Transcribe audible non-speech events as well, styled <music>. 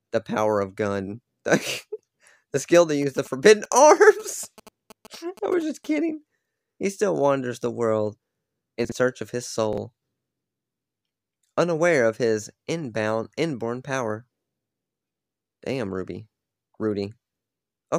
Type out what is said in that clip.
the power of gun. <laughs> the skill to use the forbidden <laughs> arms. I was just kidding. He still wanders the world in search of his soul, unaware of his inbound, inborn power. Damn, Ruby. Rudy.